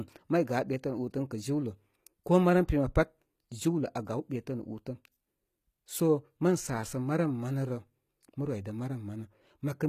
may gá ɓetəm nə útəm kə se jiwlə. Ko marəm piya pat, jiwlə aa gaw ɓe təm nə útəm. So mən sasə marəm manə rə, mə rwidə marəm manə. Məkə